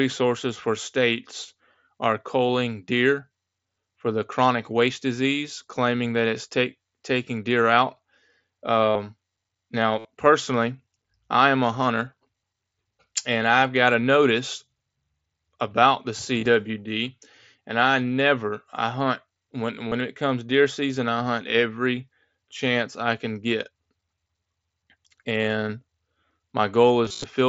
Resources for states are culling deer for the chronic waste disease, claiming that it's take, taking deer out. Um, now, personally, I am a hunter, and I've got a notice about the CWD, and I never I hunt when when it comes deer season. I hunt every chance I can get, and my goal is to fill